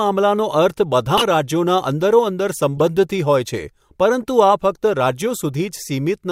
મામલાનો અર્થ બધાં રાજ્યોનાં અંદરોઅંદર સંબંધથી હોય છે પરંતુ આ ફક્ત રાજ્યો સુધી જ સિમિત